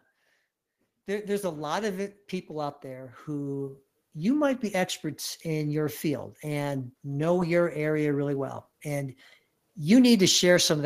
there, there's a lot of people out there who you might be experts in your field and know your area really well and you need to share some of